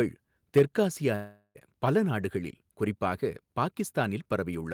தெற்காசியா பல நாடுகளில், குறிப்பாக பாகிஸ்தானில் பரவியுள்ளது.